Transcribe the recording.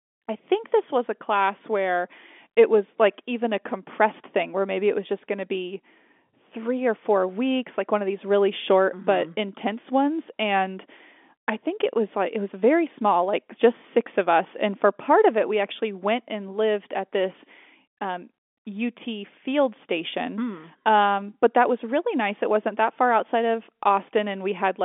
I think this was a class where it was like even a compressed thing where maybe it was just going to be three or four weeks, like one of these really short mm-hmm. but intense ones. And I think it was like, it was very small, like just six of us. And for part of it, we actually went and lived at this um, UT field station. Mm. Um, but that was really nice. It wasn't that far outside of Austin, and we had